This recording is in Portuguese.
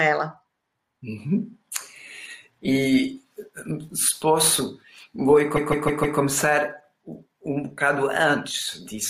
ela. Uhum. E posso vou começar um bocado antes